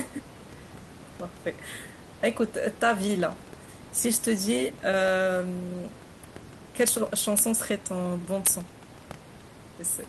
Parfait. Écoute, ta vie là. Si je te dis, euh, quelle ch- chanson serait ton bon de son? Qu'est-ce-